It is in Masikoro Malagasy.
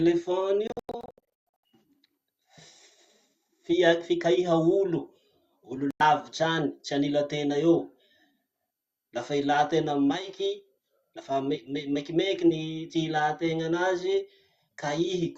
Telefony io: fia- fikahia olo, olo lavitr'any tsy anila tena eo. Lafa ilatena maiky, lafa me- mekimeky ny ty ilatena anazy, kaihy